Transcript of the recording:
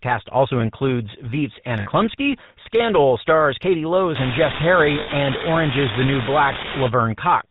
cast also includes Veep's Anna Chlumsky, Scandal stars Katie Lowes and Jeff Perry, and Orange is the New Black's Laverne Cox.